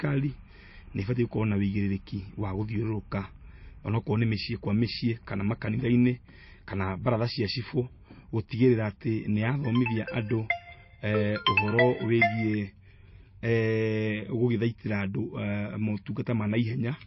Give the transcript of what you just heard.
thirikari nĩ ĩbatiĩ gũkorwo na wũigĩrĩrĩki wa gũthiũrũrũka ona okorwo nĩ mĩciĩ kwa mĩciĩ ,kana makanitha-inĩ kana, baratha cia cibũ gũtigĩrĩra atĩ nĩyathomithia andũ ũhoro wĩigiĩ gũgĩthaitĩra andũ motungata ma naihenya